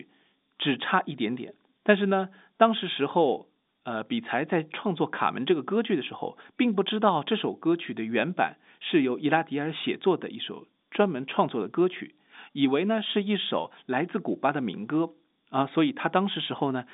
》，只差一点点。但是呢，当时时候，呃，比才在创作《卡门》这个歌剧的时候，并不知道这首歌曲的原版是由伊拉迪尔写作的一首专门创作的歌曲，以为呢是一首来自古巴的民歌，啊，所以他当时时候呢，